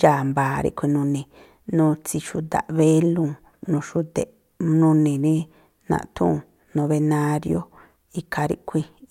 ndaa̱ mbaa̱ ríꞌkhui̱ nuni̱ nutsi̱xu̱da̱a̱ꞌ béluu̱n, nuxu̱de̱ꞌ, nuni̱ rí naꞌthúún nobenárió. Ikhaa ríꞌkhui̱